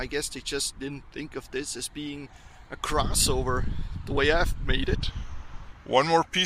I guess they just didn't think of this as being a crossover the way I've made it. One more piece